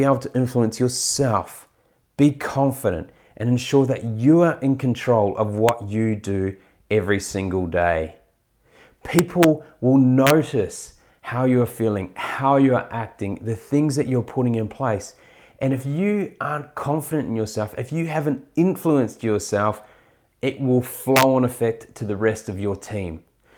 able to influence yourself, be confident, and ensure that you are in control of what you do every single day. People will notice how you are feeling, how you are acting, the things that you're putting in place. And if you aren't confident in yourself, if you haven't influenced yourself, it will flow on effect to the rest of your team.